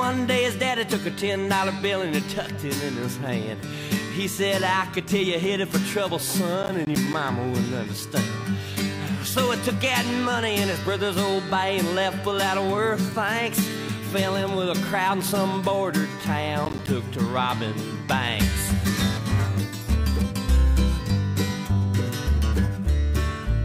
one day his daddy took a ten dollar bill and he tucked it in his hand. He said, I could tell you hit headed for trouble, son, and your mama wouldn't understand. So he took out money in his brother's old bay and left without a word of thanks. Fell in with a crowd in some border town, took to robbing banks.